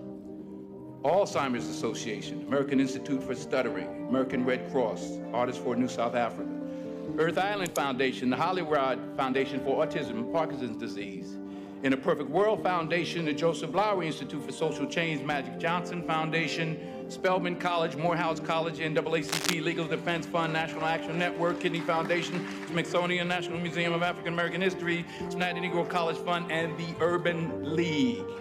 Alzheimer's Association, American Institute for Stuttering, American Red Cross, Artists for New South Africa, Earth Island Foundation, the Hollywood Foundation for Autism and Parkinson's Disease, in the Perfect World Foundation, the Joseph Lowery Institute for Social Change, Magic Johnson Foundation, Spelman College, Morehouse College, NAACP, Legal Defense Fund, National Action Network, Kidney Foundation, Smithsonian National Museum of African American History, United Negro College Fund, and the Urban League.